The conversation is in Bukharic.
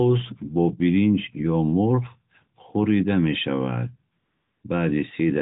бо биринҷ ё мурғ хӯрида мешавад. Баъди си